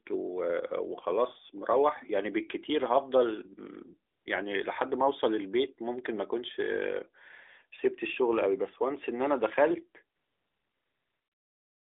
و- وخلاص مروح يعني بالكتير هفضل م، يعني لحد ما اوصل البيت ممكن ما اكونش آه، سبت الشغل قوي بس وانس ان انا دخلت